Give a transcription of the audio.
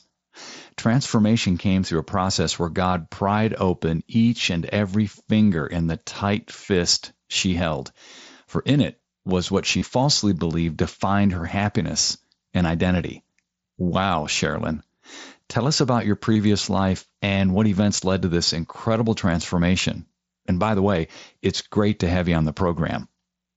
Transformation came through a process where God pried open each and every finger in the tight fist she held, for in it was what she falsely believed defined her happiness and identity. Wow, Cherilyn. Tell us about your previous life and what events led to this incredible transformation. And by the way, it's great to have you on the program.